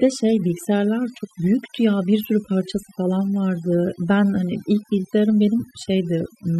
de şey bilgisayarlar çok büyüktü ya bir sürü parçası falan vardı. Ben hani ilk bilgisayarım benim şeydi